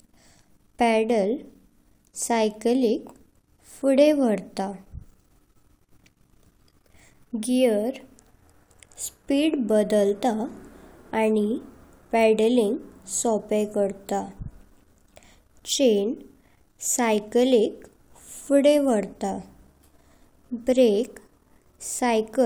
Pedals, सायकलिक फुडें व्हरता. गेअर्स, स्पीड बदलता आनी पाडलिंग सोपे करता। चैन, सायकलिक फुडें व्हरता. Brake, cycle